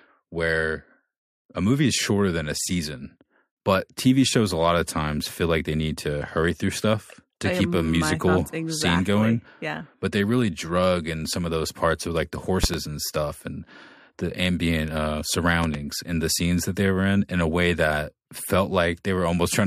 Where a movie is shorter than a season, but TV shows a lot of times feel like they need to hurry through stuff to I keep a musical exactly. scene going. Yeah. But they really drug in some of those parts of like the horses and stuff and the ambient uh, surroundings and the scenes that they were in in a way that felt like they were almost trying